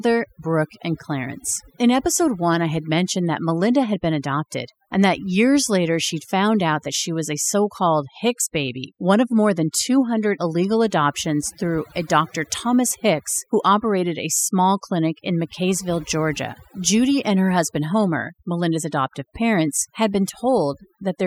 mother, Brooke, and Clarence. In episode one, I had mentioned that Melinda had been adopted, and that years later she'd found out that she was a so called Hicks baby, one of more than 200 illegal adoptions through a Dr. Thomas Hicks who operated a small clinic in McCaysville, Georgia. Judy and her husband Homer, Melinda's adoptive parents, had been told that their